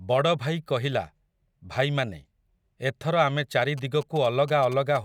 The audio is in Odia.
ବଡ଼ଭାଇ କହିଲା, 'ଭାଇମାନେ, ଏଥର ଆମେ ଚାରି ଦିଗକୁ ଅଲଗା ଅଲଗା